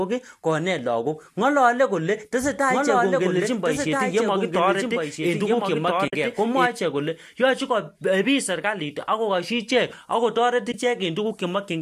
ii konet lagok ng'olole kole teseta ichek kong'elelchin boishet yemokitoret en tuguk chemokyinke komwoe ichek kole yoche koepit serkaliti ak kokoshi ichek akotoret ichek en tuguk chemokyinkee